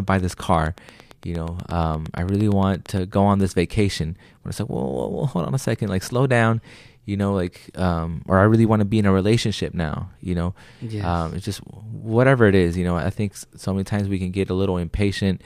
to buy this car. You know, um, I really want to go on this vacation. When it's like, whoa, whoa, whoa, hold on a second. Like, slow down you know, like, um, or I really want to be in a relationship now, you know, um, yes. um, it's just whatever it is, you know, I think so many times we can get a little impatient